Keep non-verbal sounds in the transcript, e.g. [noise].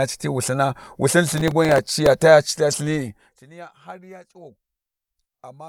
cati wulthina wulthin [unintelligible] har ya cuwau amma